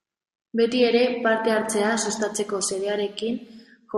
Beti ere parte-hartzea sustatzeko xedearekin,